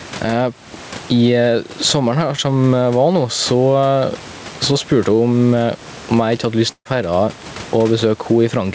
I sommeren her som var, nå, så så spurte hun om om jeg ikke hadde lyst å færra og besøke ho i